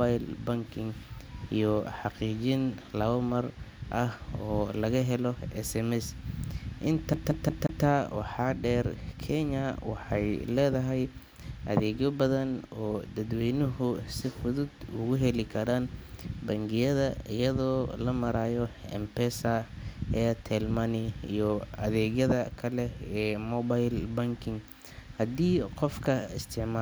banking iyo xaqiijin laba-mar ah oo lagu helo SMS. Intaa waxaa dheer, Kenya waxay leedahay adeegyo badan oo dadweynuhu si fudud ugu heli karaan bangiyada iyada oo loo marayo M-Pesa, Airtel Money iyo adeegyada kale ee mobile banking. Haddii qofka isticmaalo